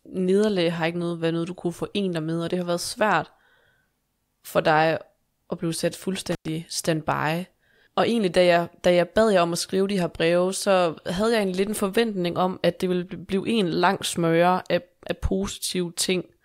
nederlag har ikke noget, været noget, du kunne forene dig med, og det har været svært for dig at blive sat fuldstændig standby. Og egentlig, da jeg, da jeg bad jer om at skrive de her breve, så havde jeg en lidt en forventning om, at det ville blive en lang smøre af, af positive ting.